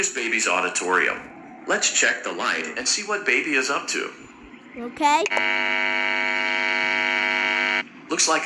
Baby's auditorium. Let's check the light and see what Baby is up to. Okay? Looks like